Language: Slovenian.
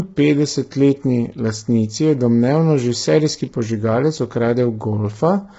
Triinpetdesetletni lastnici je domnevno že serijski požigalec ukradel golfa